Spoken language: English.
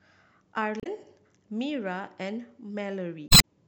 Arland Mira and Malorie